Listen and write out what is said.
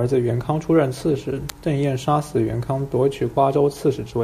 子元康出任刺史，邓彦杀死元康夺取瓜州刺史之位